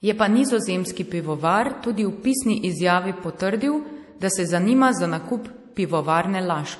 Je pa nizozemski pivovar tudi v pisni izjavi potrdil, da se zanima za nakup Pivovarne Laško.